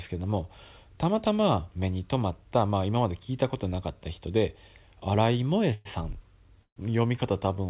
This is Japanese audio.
すけどもたまたま目に留まった、まあ、今まで聞いたことなかった人で荒井萌さん読み方多分